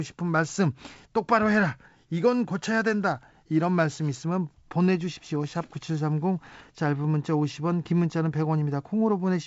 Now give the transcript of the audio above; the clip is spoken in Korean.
싶은 말씀 똑바로 해라. 이건 고쳐야 된다. 이런 말씀 있으면 보내주십시오. 샵9730 짧은 문자 50원 긴 문자는 100원입니다. 콩으로 보내시면